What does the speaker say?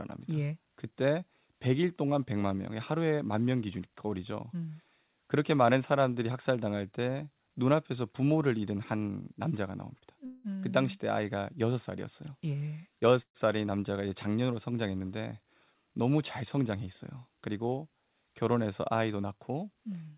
일어납니다. 예. 그때 100일 동안 100만 명, 하루에 만 명 기준거리죠. 음. 그렇게 많은 사람들이 학살당할 때 눈앞에서 부모를 잃은 한 남자가 나옵니다. 음. 그 당시 때 아이가 6살이었어요. 예. 6살의 남자가 이제 작년으로 성장했는데 너무 잘 성장해 있어요. 그리고 결혼해서 아이도 낳고 음.